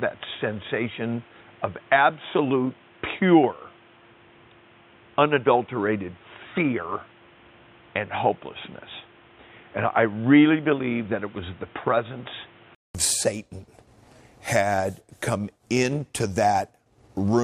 that sensation of absolute, pure, unadulterated fear and hopelessness. And I really believe that it was the presence of Satan had come into that